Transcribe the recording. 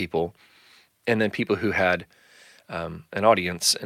people, and then people who had um, an audience